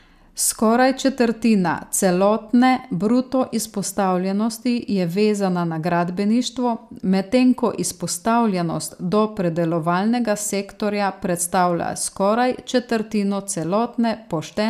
Skoraj četrtina celotne bruto izpostavljenosti je vezana na gradbeništvo, medtem ko izpostavljenost do predelovalnega sektorja predstavlja skoraj četrtino celotne poštene